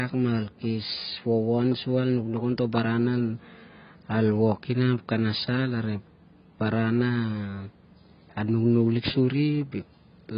al kes wovon sur al nuknuk ontoh baran nah ol woki nah kanasa larep baran nah nuknuk lik suri